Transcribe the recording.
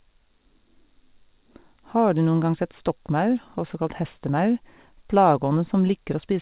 Har du noen gang sett stokkmaur , også kalt hestemaur, plageånden som liker å spise